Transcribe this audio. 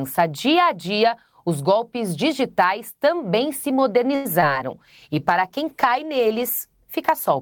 avança dia a dia, os golpes digitais também se modernizaram. E para quem cai neles, fica só o